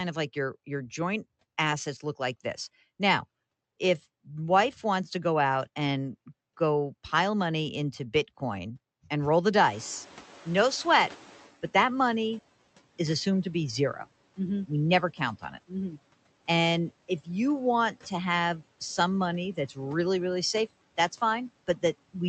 of like your your joint assets look like this. Now, if wife wants to go out and go pile money into Bitcoin and roll the dice, no sweat, but that money is assumed to be 0 mm-hmm. We never count on it. Mm-hmm. And if you want to have some money that's really, really safe, that's fine. But that we